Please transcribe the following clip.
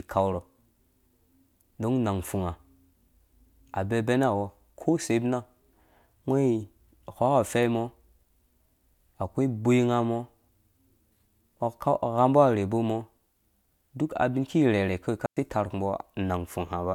kau don nang fumha awu bɛbɛna wɔ kɔ sebina ngɔ iwhaɔ afɛm, akwai boi nga mɔ gha mbɔ arhebo mɔ duk abin ki rherhɛ kawei kasi tarh kumbɔ anang fumha ba.